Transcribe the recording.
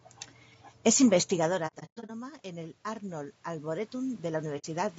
Es investigadora taxónoma en el "Arnold Arboretum", de la Universidad